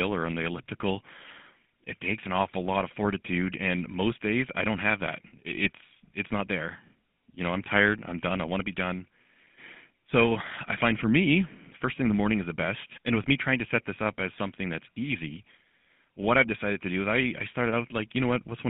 or on the elliptical it takes an awful lot of fortitude and most days I don't have that. It's it's not there. You know, I'm tired, I'm done, I want to be done. So, I find for me, first thing in the morning is the best. And with me trying to set this up as something that's easy, what I've decided to do is I, I started out like, you know what, what's one